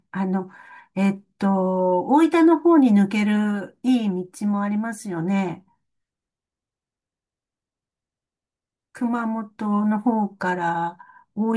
あの、えっと、大分の方に抜けるいい道もありますよね。熊本の方から大